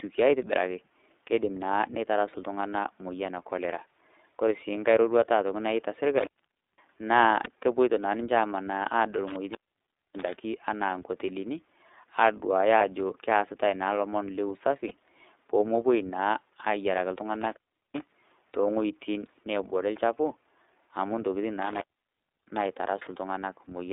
eituki aitobiraki, keidim naa neitarasu iltung'ana emoyian e cholera. Kore sii nkai roruata nayaita sirkali, naa kepuoita naa ninche amanaa adol anaa inkotelini, aduaya ajo keasita naa ilomon le usafi, pee mepuoi naa iyieraki iltung'ana too iwuetin neebore ilchafu, amu intokin naa naitarasu iltung'ana emoyian